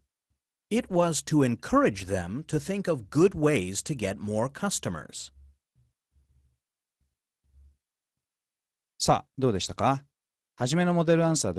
It was to encourage them to think of good ways to get more customers. さあ、どうでしたかはじめのモデルアンサーで